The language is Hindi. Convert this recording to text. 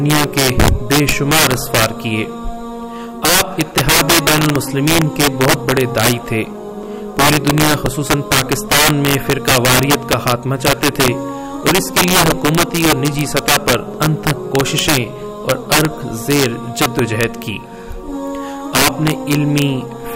दुनिया के बेशुमार असफार किए आप इतिहाद बैनमसलमिन के बहुत बड़े दाई थे पूरी दुनिया खसूस पाकिस्तान में फ़िरका वारियत का खात्मा चाहते थे और इसके लिए हकूमती और निजी सतह पर अनथक कोशिशें और अर्क जेर जद्दोजहद की आपने इल्मी